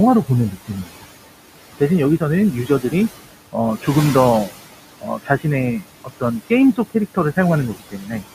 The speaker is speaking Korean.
영화로 보는 느낌입니다. 대신 여기서는 유저들이 어 조금 더어 자신의 어떤 게임 속 캐릭터를 사용하는 거기 때문에